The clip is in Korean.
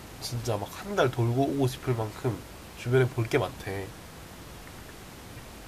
진짜 막 한 달 돌고 오고 싶을 만큼 주변에 볼 게 많대.